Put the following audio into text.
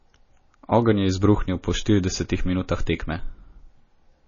Ogenj je izbruhnil po štiridesetih minutah tekme.